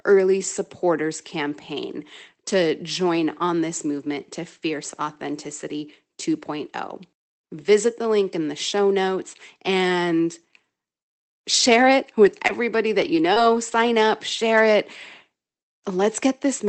early supporters campaign to join on this movement to fierce authenticity 2.0. Visit the link in the show notes and Share it with everybody that you know. Sign up, share it. Let's get this